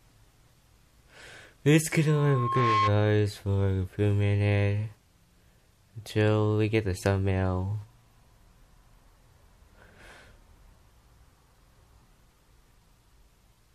Let's get away look at his eyes for a few minutes until we get the thumbnail.